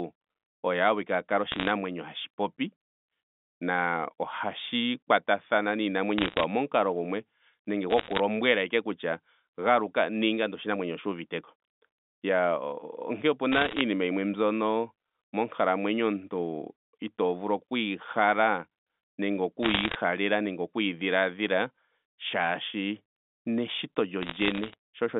awike oye a kale oshinamwenyo hashi popi. na ohashi kwatathana niinamwenyo iikwawo momukalo gumwe nenge goku lombwela ashike kutya galuka. ninga ndele oshinamwenyo oshuuviteko. Iya o- onkene opena iinima yimwe mbyono monkalamwenyo omuntu itoo vulu okuyi hala nenge okuyi ihalela nenge okuyi dhiladhila shaashi neshito lyolyene. sho osho